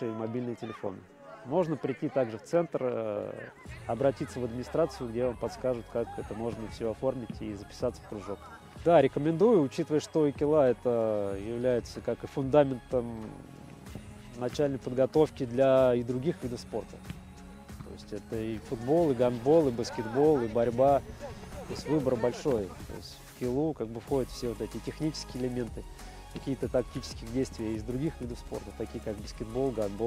мобильные телефоны. Можно прийти также в центр, э, обратиться в администрацию, где вам подскажут, как это можно все оформить и записаться в кружок. Да, рекомендую, учитывая, что ИКИЛА это является как и фундаментом начальной подготовки для и других видов спорта. То есть это и футбол, и гандбол, и баскетбол, и борьба. То есть выбор большой. То есть в килу как бы входят все вот эти технические элементы, какие-то тактические действия из других видов спорта, такие как баскетбол, гандбол,